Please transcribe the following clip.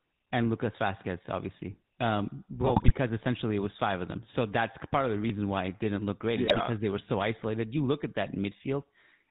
and Lucas Vasquez, obviously. Um, well, because essentially it was five of them. So that's part of the reason why it didn't look great is yeah. because they were so isolated. You look at that midfield,